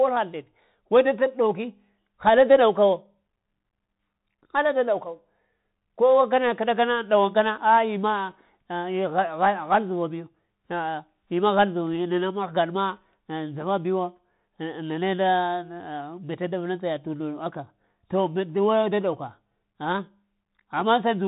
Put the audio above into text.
kol nde ɗe, ko ne da dow ki, hala da ɗow ka wo, hala da dow ka wo kowa kana k’ ɗa kana ɗa wanka na ah imma ha-ha-hal zuva miyo ah ima hal zuva miya inna na mahgaɗ ma ŋ dzava bi wo nana ne daa ah ah mbete da vulunta yaɗ t’ undu aka, to mbeta da ɗow ka ana amma, sa ndzuka